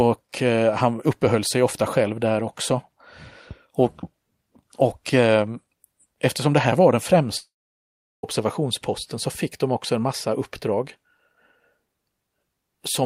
och eh, han uppehöll sig ofta själv där också. Och, och eh, eftersom det här var den främsta observationsposten så fick de också en massa uppdrag som